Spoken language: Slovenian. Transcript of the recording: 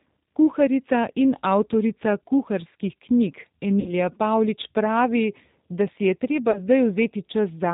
Kuharica in avtorica kuharskih knjig Emilija Pavlič pravi, da si je treba zdaj vzeti čas